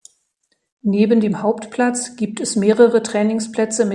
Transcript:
Neben dem Hauptplatz gibt es mehrere Trainingsplätze mit